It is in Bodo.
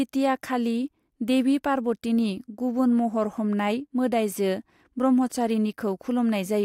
द्वितीयाखालि, देवी पार्वतीनि गुबुन महर हमनाय, मोदाइजो ब्रह्मचारिणीखौ खुलुमनाय जायो।